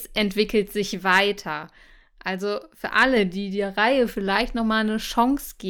entwickelt sich weiter. Also für alle, die der Reihe vielleicht noch mal eine Chance